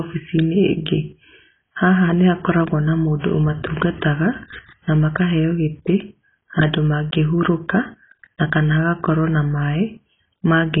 obici-inĩ ĩngĩ. Haha nĩhakoragũo na mũndũ ũmatungataga, na makaheo gĩtĩ, handũ mangĩhurũka, na kana hagakorwo na maĩ mangĩnyua